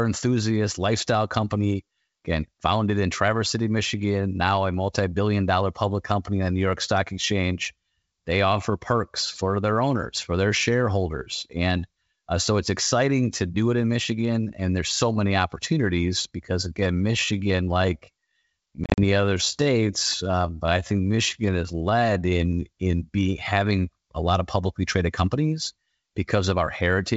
enthusiast, lifestyle company, again, founded in Traverse City, Michigan, now a multi billion dollar public company on the New York Stock Exchange. They offer perks for their owners, for their shareholders. And uh, so it's exciting to do it in Michigan, and there's so many opportunities because again, Michigan, like many other states, uh, but I think Michigan is led in in be, having a lot of publicly traded companies because of our heritage